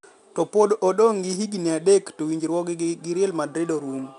To pod odong' gi higni adek to winjruokgi gi Real Madrid orum